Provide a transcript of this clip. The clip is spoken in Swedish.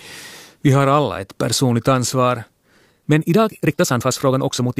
Vi har alla ett personligt ansvar. Men idag riktas anfallsfrågan också mot de